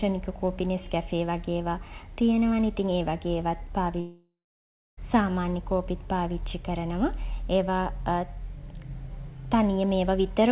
ක්ෂණික කෝපි නෙස්කැෆේ වගේ ඒවා තියෙනවනේ. ඉතින් ඒ වගේ ඒවත් පාවිච්චි සාමාන්‍ය කෝපිත් පාවිච්චි කරනවා. ඒවා තනියම ඒවා විතරකුත්